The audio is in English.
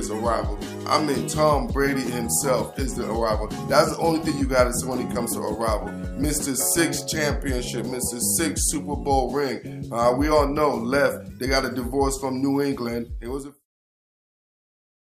arrival. I mean, Tom Brady himself is the arrival. That's the only thing you got is when it comes to arrival. Mr. Six championship, Mr. Six Super Bowl ring. Uh, we all know left. They got a divorce from New England. It was a free agent, and he chose